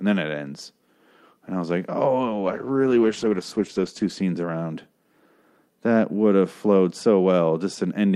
And then it ends. And I was like, oh, I really wish they would have switched those two scenes around that would have flowed so well. Just an ending